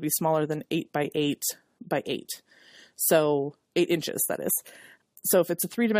be smaller than eight by eight by eight. So, eight inches, that is. So, if it's a three